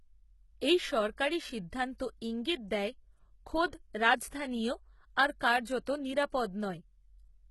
এই সরকারি সিদ্ধান্ত ঈঙ্গিত দেয়, খোদ রাজধানীও, আর কার্যত নিরাপদ নয়